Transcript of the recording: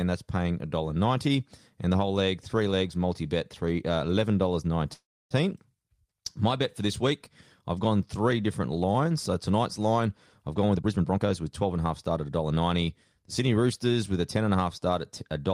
that's paying $1.90. And the whole leg, three legs, multi bet, three uh, $11.19. My bet for this week, I've gone three different lines. So tonight's line, I've gone with the Brisbane Broncos with 12.5 a start at $1.90. The Sydney Roosters with a 10.5 start at